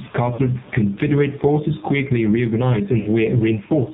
scattered Confederate forces quickly reorganized and were reinforced